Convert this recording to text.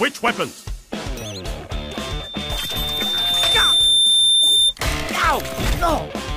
weapons. Ow! No!